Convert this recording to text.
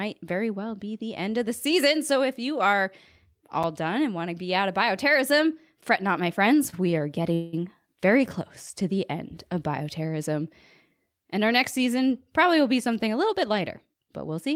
might very well be the end of the season. So if you are all done and want to be out of bioterrorism, fret not, my friends. We are getting very close to the end of bioterrorism. And our next season probably will be something a little bit lighter, but we'll